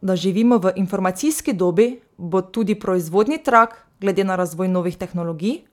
da živimo v informacijski dobi, bo tudi proizvodni trak, glede na razvoj novih tehnologij,